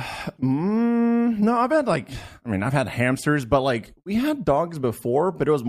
mm, no, I've had like, I mean, I've had hamsters, but like we had dogs before, but it was